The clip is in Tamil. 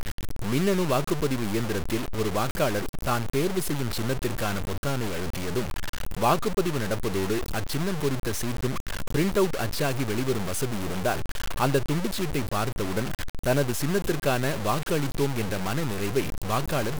மின்னணு வாக்குப்பதிவு இயந்திரத்தில் ஒரு வாக்காளர் தான் தேர்வு செய்யும் சின்னத்திற்கான பொத்தானை அழுத்தியதும் வாக்குப்பதிவு நடப்பதோடு அச் சின்னம் பொறித்த சீட்டும் பிரின்ட் அவுட் அச்சாகி வெளிவரும் வசதி இருந்தால் அந்தத் துண்டுச்சீட்டை பார்த்தவுடன் தனது சின்னத்துக்கான வாக்கு அளித்தோம் என்ற மனநிறைவை வாக்காளர்